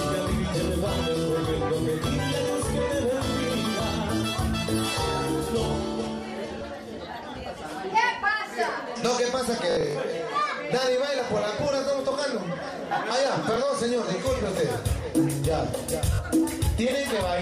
que a ti ya me vales porque lo que tienes que te ¿Qué pasa? No, ¿qué pasa? Que nadie baila por la cura? estamos tocando. Ah, ya, perdón señor, disculpe Ya, ya. Tienen que